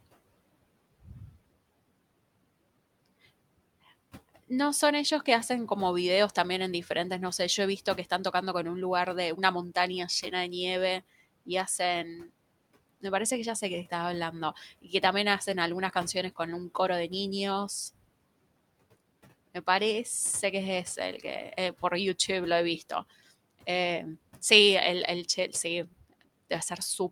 No son ellos que hacen como videos también en diferentes, no sé, yo he visto que están tocando con un lugar de una montaña llena de nieve y hacen, me parece que ya sé que estás hablando, y que también hacen algunas canciones con un coro de niños. Me parece que es ese el que eh, por YouTube lo he visto. Eh, sí, el, el chel, sí, debe ser súper